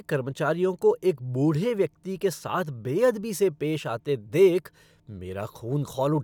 कर्मचारियों को एक बूढ़े व्यक्ति के साथ बेअदबी से पेश आते देख मेरा खून खौल